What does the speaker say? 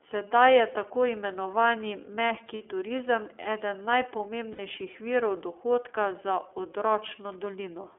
Sedaj je tako imenovani mehki turizem eden najpomembnejših virov dohodka za odročno dolino.